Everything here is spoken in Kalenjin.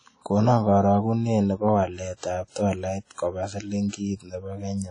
Konon karagunet ne po waletap tolait koba silingit ne po kenya